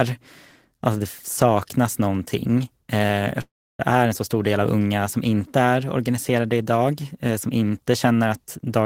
Alltså det saknas någonting. Eh, eftersom är en så stor del av unga som inte är organiserade idag, eh, som inte känner att dagens